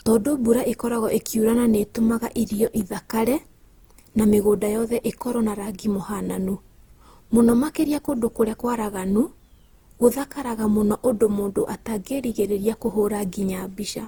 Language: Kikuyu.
tondũ mbura ĩkoragwo ĩkiura na nĩ ĩtũmaga irio ithakare na mĩgũnda yothe ĩkorwo na rangi mũhananu. Mũno makĩria kũndũ kũrĩa kũaraganu, gũthakaraga mũno ũndũ mũndu atangĩĩrigĩrĩria kũhũra nginya mbica.